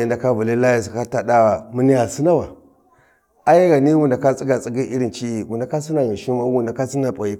ndake vuli layasu har tada muniya sinnawa ai ghani wu ndakea u’ma tsagyi iri cii wu ndake sina ghinshi ma’u wu